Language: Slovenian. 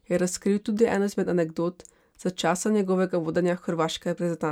je razkril tudi eno izmed anekdot za časa njegovega vodenja hrvaške reprezentance.